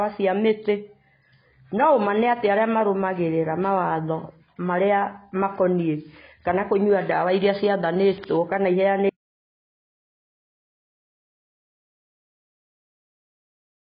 cia mĩtĩ no ũma nĩ atĩ arĩa marũmagĩrĩra mawatho marĩa makoniĩ kana kũnyũa dawa irĩa ciathanĩtwo kana iheanĩtwo